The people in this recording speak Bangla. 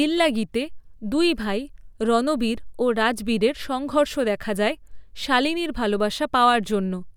দিল্লাগিতে দুই ভাই রণবীর ও রাজবীরের সংঘর্ষ দেখা যায়, শালিনীর ভালবাসা পাওয়ার জন্য।